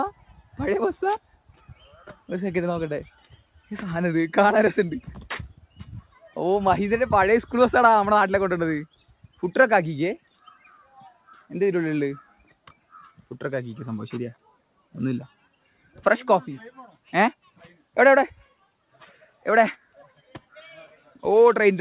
പഴയ ബസ്സാ ഒരു സെക്കൻഡ് നോക്കട്ടെ ഈ സാധനം ഇത് കാണാൻ രസമുണ്ട് ഓ മഹീന്ദ്രന്റെ പഴയ സ്കൂൾ ബസ്സാടാ നമ്മുടെ നാട്ടിലെ കൊണ്ടുവന്നത് ഫുഡ് ട്രക്ക് ആക്കിക്കേ എന്ത് ഇതിലുള്ള ഫുഡ് ട്രക്ക് ആക്കിക്കേ സംഭവം ശരിയാ ഒന്നുമില്ല ഫ്രഷ് കോഫി ഏ എവിടെ എവിടെ എവിടെ ഓ ട്രെയിൻ